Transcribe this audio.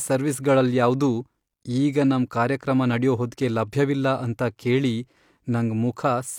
ಸರ್ವಿಸ್ಗಳಲ್ಯಾವ್ದೂ ಈಗ ನಮ್ ಕಾರ್ಯಕ್ರಮ ನಡ್ಯೋ ಹೊತ್ಗೆ ಲಭ್ಯವಿಲ್ಲ ಅಂತ ಕೇಳಿ ನಂಗ್ ಮುಖ